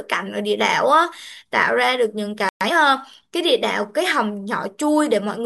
cảnh ở địa đạo á, tạo ra được những cái ờ, cái địa đạo cái hầm nhỏ chui để mọi người